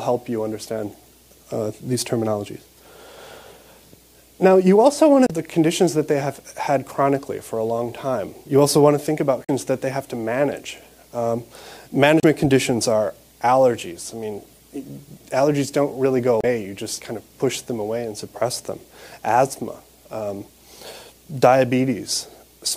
help you understand uh, these terminologies. Now, you also want to the conditions that they have had chronically for a long time. You also want to think about conditions that they have to manage. Um, management conditions are allergies. I mean, allergies don't really go away, you just kind of push them away and suppress them. Asthma, um, diabetes,